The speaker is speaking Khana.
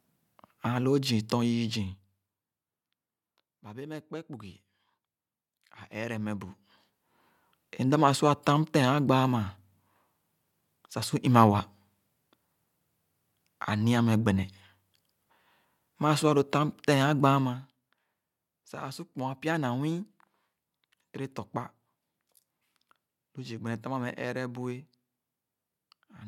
ãã lõõ zii tɔ yii zii, ba bẽẽ meh kpe kpugia, ã ẽẽre meh bu. É mda maa sua tam tere agbà àmã sah su ima-wa. Ania meh gbene. Maa sua lo tam tere agba ãmã sah ãã su kpoa pya na nwii tèrè tɔkpa. Lu zii gbene tam ameh ẽẽrẽ bu é.